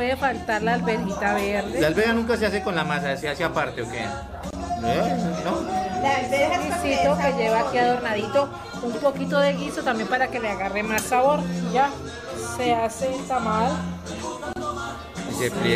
faltar la alberjita verde. La alberga nunca se hace con la masa, se hace aparte o qué? ¿no? guisito que lleva aquí adornadito, un poquito de guiso también para que le agarre más sabor. Ya se hace el tamal. Y se pliega